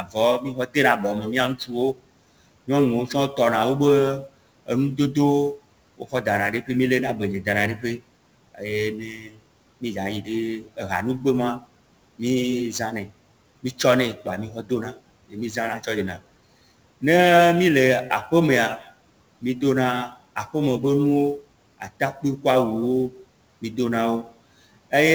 avɔ mixɔ de na abɔ me mia ŋtsuwo, nyɔnuwo tsã wo tɔna wo be enudodowo woxɔ dana ɖi kpe, mi le na be nɛ dana ɖi kpe. Eye ne mi dza yi de ehanugbe ma mizã nɛ, mitsɔ nɛ pkoa mi xɔ dona, ye mi zãna tsɔ yina. Ne mi le aƒemea, mi dona aƒeme be nuwo, atakpi kple awuwo midonawo.